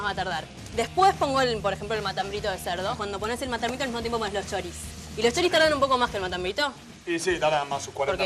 va a tardar. Después pongo, por ejemplo, el matambrito de cerdo. Cuando pones el matambrito al mismo tiempo pones los choris. ¿Y los choris tardan un poco más que el matambrito? Sí, sí, tardan más sus 40